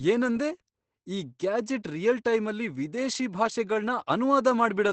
ಏನಂದೆ?! ಈ gadget real ಟೈಮಲ್ಲಿ ವಿದೇಶಿ ಭಾಷೆಗಳ್ನ ಅನುವಾದ ಮಾಡ್ಬಿಡತ್ತಾ?!